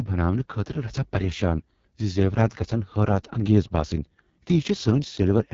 بناونہٕ خٲطرٕ رژھاہ پریشان ز زیورات گژھن حٲرات انگیز باسٕنۍ تہٕ چھ سٲنۍ سلور